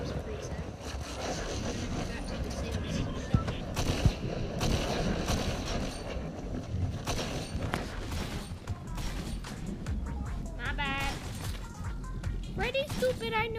I